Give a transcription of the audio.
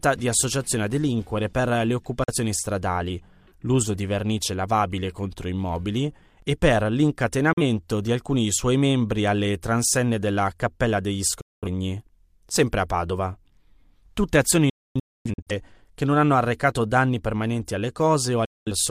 di associazione a delinquere per le occupazioni stradali, l'uso di vernice lavabile contro immobili e per l'incatenamento di alcuni suoi membri alle transenne della Cappella degli Scrovegni, sempre a Padova. Tutte azioni non violente, che non hanno arrecato danni permanenti alle cose o persone,